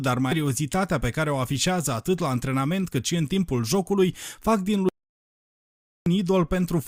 dar mai seriozitatea pe care o afișează atât la antrenament cât și în timpul jocului, fac din idol pentru